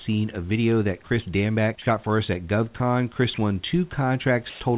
seen a video that Chris Danback shot for us at GovCon. Chris won two contracts